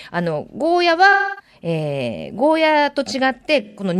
あのゴーヤは、えー、ゴーヤと違っての